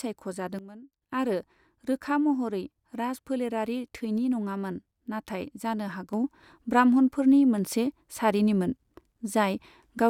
बिसायख'जादोंमोन, आरो रोखा महरै राजफोलेरारि थैनि नङामोन, नाथाय जानो हागौ ब्राह्मणफोरनि मोनसे सारिनिमोन, जाय